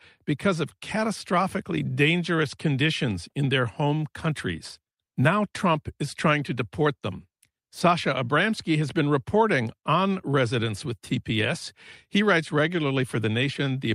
because of catastrophically dangerous conditions in their home countries. Now Trump is trying to deport them. Sasha Abramsky has been reporting on residents with TPS. He writes regularly for The Nation, The